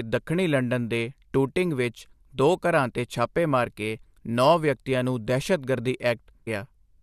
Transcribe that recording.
ਦੱਖਣੀ ਲੰਡਨ ਦੇ ਟੂਟਿੰਗ ਵਿੱਚ ਦੋ ਘਰਾਂ 'ਤੇ ਛਾਪੇ ਮਾਰ ਕੇ ਨੌਂ ਵਿਅਕਤੀਆਂ ਨੂੰ ਦਹਿਸ਼ਤਗਰਦੀ ਐਕਟ ਗਿਆ।